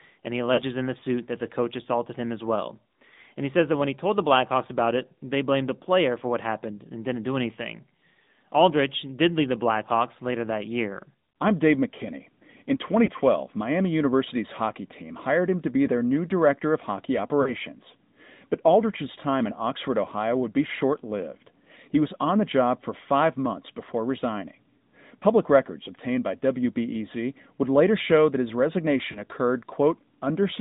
and he alleges in the suit that the coach assaulted him as well. And he says that when he told the Blackhawks about it, they blamed the player for what happened and didn't do anything. Aldrich did leave the Blackhawks later that year. I'm Dave McKinney. In 2012, Miami University's hockey team hired him to be their new director of hockey operations. But Aldrich's time in Oxford, Ohio would be short lived. He was on the job for five months before resigning. Public records obtained by WBEZ would later show that his resignation occurred, quote, under